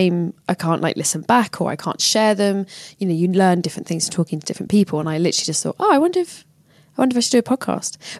shame I can't like listen back or I can't share them. You know, you learn different things talking to different people. And I literally just thought, oh, I wonder if I wonder if I should do a podcast.